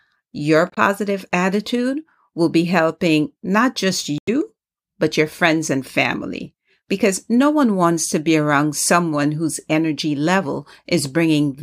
your positive attitude will be helping not just you, but your friends and family. Because no one wants to be around someone whose energy level is bringing